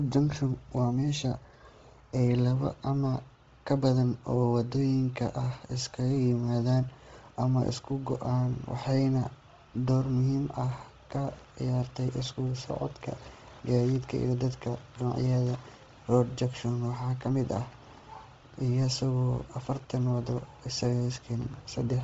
junction waa meesha ay laba ama ka badan oo waddooyin ah iskaga yimaadaan ama isku go’aan, waxayna door muhiim ah ka ciyaartaa isku socodka gaadiidka iyo dadka. Noocyada road junction ka waxaa ka mid ah isgoyska afarta waddo, isgoyska